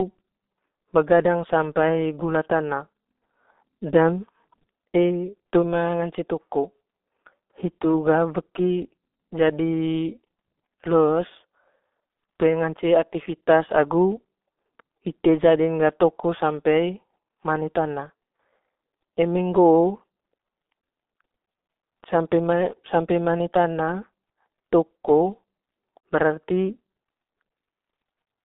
begadang sampai gula tana dan toe ma ngance took hitu ga weki jadi les toe ngance aktifitas agu ite jadin ga took sampe mane tana agu eme ngoo sampe sampe mane tana toko berarti